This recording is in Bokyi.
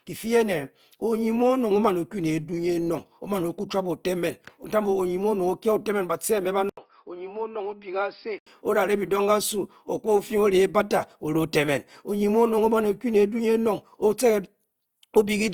ki fii ene. onyi mu onong o man o kyu ne edu nyi enong. o kwu chuap ote men ka bwon onyi mu onong o kyi a ote–men batce mbe banong. onyi mu onong o byi ke kase oda re bidong kasu okwu o–fing. o ni ebata. o re ote–men. onyi mu onong o man o–kyu ne edu nyi enongo otcenobiji